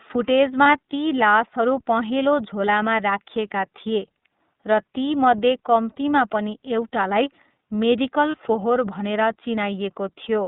फुटेजमा ती लासहरू पहेँलो झोलामा राखिएका थिए र तीमध्ये कम्तीमा पनि एउटालाई 'मेडिकल फोहोर' भनेर चिनाइएको थियो।